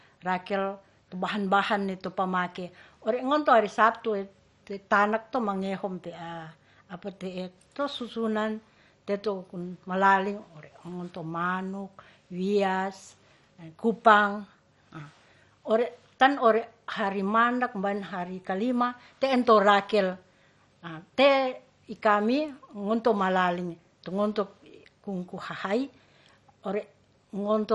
rakel tu bahan-bahane to pamake. Ore ngonto hari sabtu, te tanak to mangehom te ya' apa te'e to susunan te to kun malali ore ngonto manuk, wiyas, kupang. Ore tan ore hari mandak mban hari ka lima te'en to rakel, te'e i kami ngonto malaling tu ngonto kungku hahai, ore ngonto